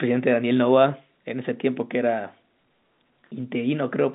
presidente Daniel Noboa, en ese tiempo que era interino, creo,